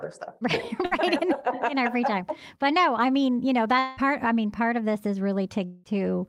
other stuff right, in, in our free time but no i mean you know that's part i mean part of this is really to to